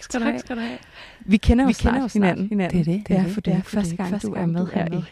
Tak skal du have. Vi kender jo snart hinanden. Det er det. Ja, for det er ikke første gang, du er med